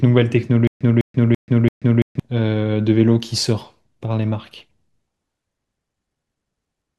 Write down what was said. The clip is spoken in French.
nouvelle technologie euh, de vélo qui sortent par les marques.